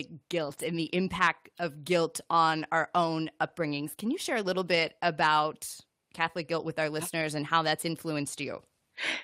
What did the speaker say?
guilt and the impact of guilt on our own upbringings. Can you share a little bit about Catholic guilt with our listeners and how that's influenced you?